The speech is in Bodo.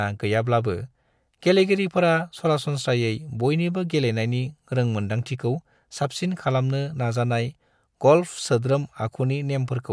गैयाब्लाबो, गेलेगिरिफोरा सरासनस्रायै बयनिबो गेलेनायनि रोंमोन्दांथिखौ साबसिन खालामनो नाजानायाव गल्फ सोद्रोम आखुनि नेमफोरखौ